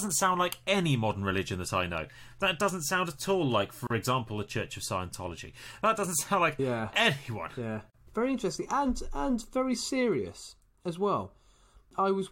doesn't sound like any modern religion that I know. That doesn't sound at all like, for example, the Church of Scientology. That doesn't sound like yeah. anyone. Yeah. Very interesting and and very serious as well. I was